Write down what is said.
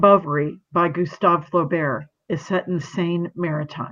Bovary" by Gustave Flaubert is set in Seine Maritime.